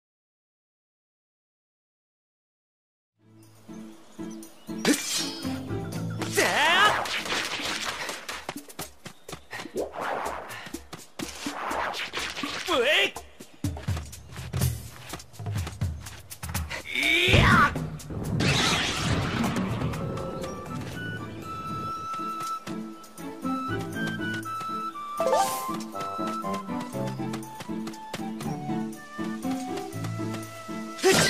Eat!